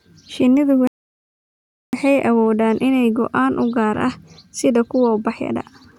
Shinnidu waxay awoodaan inay ogaadaan ur gaar ah, sida kuwa ubaxyada.